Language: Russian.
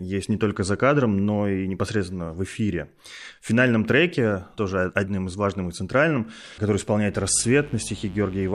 есть не только за кадром, но и непосредственно в эфире. В финальном треке, тоже одним из важным и центральным, который исполняет «Рассвет» на стихи Георгия